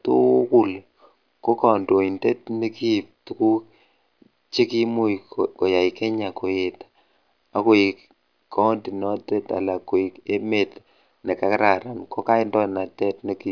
tukul ko kondointet nekiiob tukuk chekimuch koyai kenya koet ak koik county notet alaa koik emet nekararan ko kandoinatet nekibo